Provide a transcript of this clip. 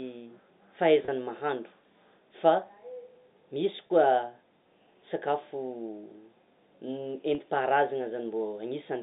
fahaizany mahandro fa misy koa sakafo entipaharazana zany mba anisan'ny